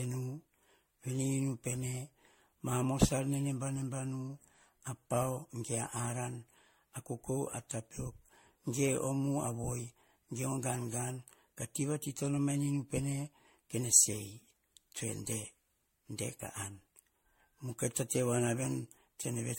nu, veni inu pene, ma mos ar nene nebaneba nu, a pao ge aran, kokou, a tapiok ge o mu a voi geo gangan. Kita tivati noma en inu pene, kene se ei. Tose, de, de ka an, mukai ta tevoa na veni tsene vets